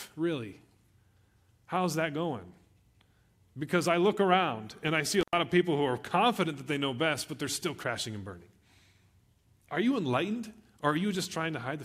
really. How's that going? Because I look around and I see a lot of people who are confident that they know best, but they're still crashing and burning. Are you enlightened or are you just trying to hide the